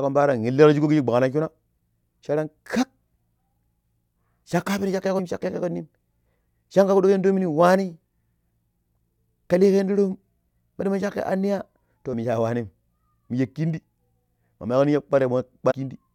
yikko paaro illiko ti shiko kishe gwanlansuna sha ta kak cakka peno cakka yikeko nim. Shakka kuɗɗikene toomini wani ke likeni toomi ma dima cakka an niya. To minje a wani minje kindi ka ma weeko ninya kwar ya ɓongi kpanani kindi